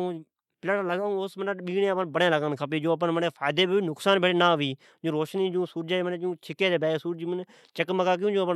ءنقصان بہ نہ ھووی ھا سورجان چھکی چھی جون چکمک کئون